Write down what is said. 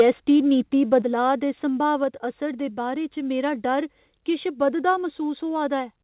GST नीति बदलाऽ दे संभावत असर दे बारे च मेरा डर किश बधदा मसूस होआ दा ऐ।